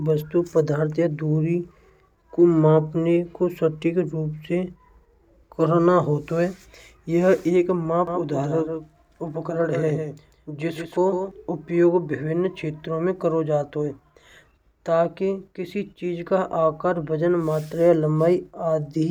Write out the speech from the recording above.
वास्तु पदार्थ या दूरी को मापने को सटीक रूप से पढ़ना होता है। यह एक माप उदाहरण उपकरण है। जिसको उपयोग विभिन्न क्षेत्रों में करो जाता है। ताकि किसी चीज का आकार वजन, मात्रा लंबाई आदि